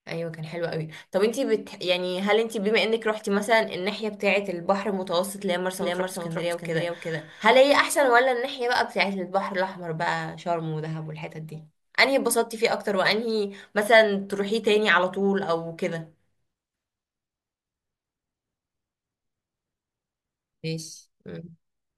ايوه كان حلو قوي طب انتي بت... يعني هل انتي بما انك روحتي مثلا الناحيه بتاعه البحر المتوسط اللي هي مرسى مطروح واسكندريه وكده هل هي احسن ولا الناحيه بقى بتاعه البحر الاحمر بقى شرم ودهب والحتت دي انهي اتبسطتي فيه اكتر وانهي مثلا تروحيه تاني على طول او كده ماشي مم.